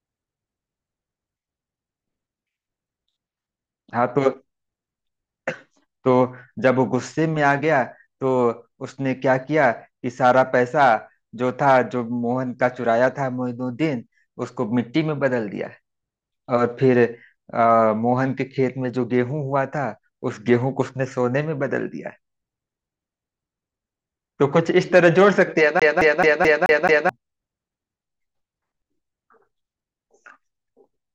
हाँ तो तो जब वो गुस्से में आ गया तो उसने क्या किया कि सारा पैसा जो था जो मोहन का चुराया था मोइनुद्दीन उसको मिट्टी में बदल दिया और फिर अ, मोहन के खेत में जो गेहूं हुआ था उस गेहूं को उसने सोने में बदल दिया तो कुछ इस तरह जोड़ सकते हैं ना